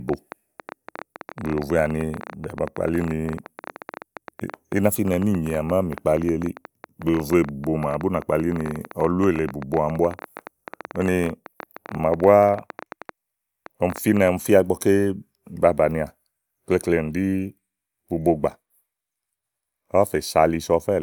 bùyòvoè áni màa ba kpalí ni, í na fínɛ míìnyi à màa mì kpalí elíì. bùyòvoè bùbo màa bú náa kpalí ni ɔlú èle búbo àámi búá. úni màa búá ɔmi fínɛ ɔmi fía ígbɔ ba bànià. Uklekle nì ɖí bubogbà bàáa fè se ali so ɔfɛ